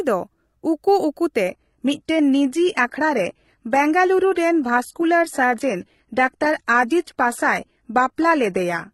ᱫᱚ ᱩᱠᱩᱼᱩᱠᱩᱛᱮ ᱢᱤᱫᱴᱟᱝ ᱱᱤᱡᱤ ᱟᱠᱷᱲᱟ ᱨᱮ ᱵᱮᱝᱜᱟᱞᱩᱨᱩ ᱨᱮᱱ ᱵᱷᱟᱥᱠᱩᱞᱟᱨ ᱥᱟᱨᱡᱮᱱ ᱰᱟᱠᱛᱟᱨ ᱟᱡᱤᱡᱽ ᱯᱟᱥᱟᱭ ᱵᱟᱯᱞᱟ ᱞᱮᱫᱮᱭᱟ ᱾